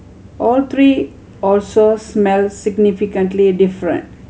all three also smell significantly different